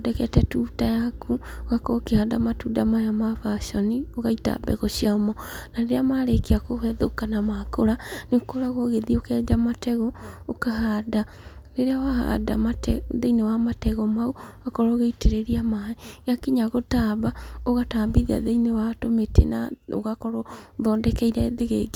ũthondekete tuta yaku, ũgakorwo ũkĩhanda matunda maya ma baconi, ũgaita mbegũ ciamo. Na rĩrĩa marĩkia kũhethũka na makũra, nĩ ũkoragwo ũgĩthiĩ ũkenja mategũ, ũkahanda. Rĩrĩa wahanda thĩiniĩ wa mategũ mau, ũgakorwo ũgĩitĩrĩria maĩ, rĩa kinya gũtamba, ũgatambithia thĩiniĩ wa tũmĩtĩ na ũgakorwo ũthondekeire thĩgĩngĩ,